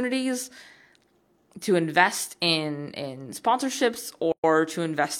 opportunities to invest in in sponsorships or to invest